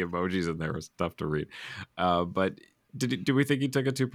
emojis in there; stuff tough to read. Uh, but did do we think he took it too